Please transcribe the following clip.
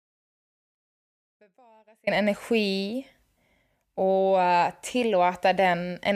sin energi och eh, tillåta den